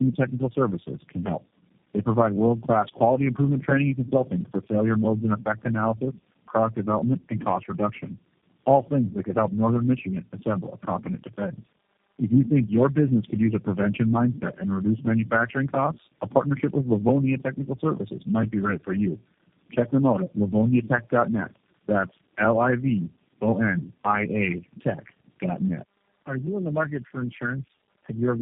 Technical Services can help. They provide world class quality improvement training and consulting for failure modes and effect analysis, product development, and cost reduction. All things that could help Northern Michigan assemble a competent defense. If you think your business could use a prevention mindset and reduce manufacturing costs, a partnership with Livonia Technical Services might be right for you. Check them out at livoniatech.net that's L I V O N I A tech.net. Are you in the market for insurance? Have your